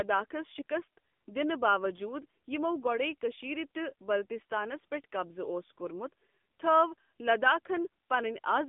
لَداخس شِکست دِنہٕ باوجوٗد تہِ یِمو گۄڈَے کٔشیٖرِ تہٕ بلتِستانس پیٚٹھ قبضہٕ اوس کوٚرمُت تٔھٲو لَداخن پَنٕنۍ